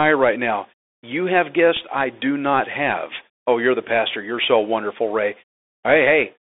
eye right now. You have gifts I do not have. Oh, you're the pastor. You're so wonderful, Ray. Hey, hey,